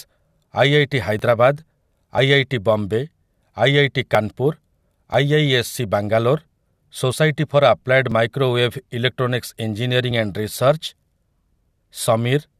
I I T Hyderabad, I I T Bombay, I I T Kanpur, I I S C Bangalore, society for applied microwave electronics engineering and research, Samir,